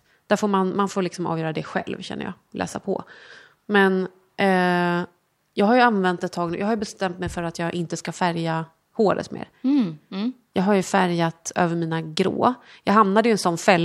Där får man, man får liksom avgöra det själv känner jag, läsa på. Men eh, jag har ju använt ett tag nu. Jag har bestämt mig för att jag inte ska färga håret mer. Mm, mm. Jag har ju färgat över mina grå. Jag hamnade i en sån fälla